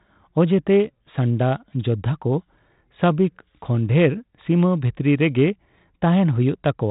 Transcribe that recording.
ᱚᱡᱮᱛᱮ, ᱥᱟᱱᱰᱟ ᱡᱚᱫᱫᱷᱟ ᱠᱚ ᱥᱟᱵᱤᱠ ᱠᱷᱚᱱ ᱰᱷᱮᱨ ᱥᱤᱢᱟᱹ ᱵᱷᱤᱛᱤᱨ ᱨᱮᱜᱮ ᱛᱟᱦᱮᱸᱱ ᱦᱳᱭᱳᱜ ᱛᱟᱠᱚᱣᱟ